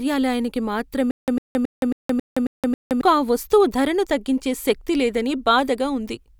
కార్యాలయానికి మాత్రమే నాకు ఆ వస్తువు ధరను తగ్గించే శక్తి లేదని బాధగా ఉంది.